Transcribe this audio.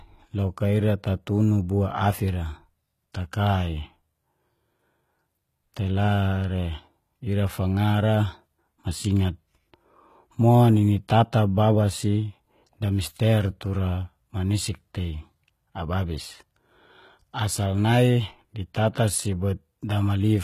loka ira tatunu bo afira, takaa i tela re ira fanga ra masingat. Mo nini tata baba si damister tura manisik tei ababis, asal nai ditata si boit damalif